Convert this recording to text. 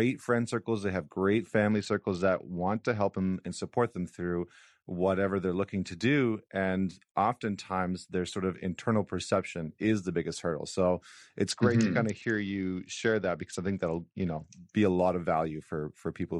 friend circles, they have great family circles that want to help them and support them through whatever they're looking to do. And oftentimes their sort of internal perception is the biggest hurdle. So it's great mm-hmm. to kind of hear you share that because I think that'll, you know, be a lot of value for for people